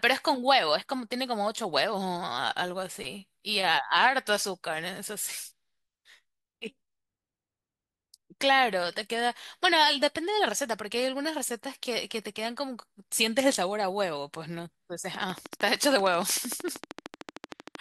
pero es con huevo, es como, tiene como ocho huevos o a- algo así. Y a- harto azúcar, ¿no? Eso sí. Claro, te queda. Bueno, al- depende de la receta, porque hay algunas recetas que, que te quedan como que sientes el sabor a huevo, pues no. Entonces, ah, está hecho de huevo.